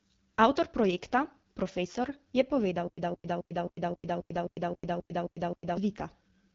Avtor projekta, profesor , je povedal: razvita.